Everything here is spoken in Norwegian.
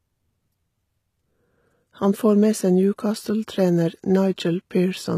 Han får med seg Newcastle-trener Nigel Pearson.